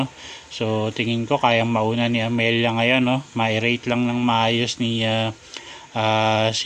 So tingin ko kayang mauna ni Amelia ngayon no. Ma-rate lang ng maayos ni uh, uh, si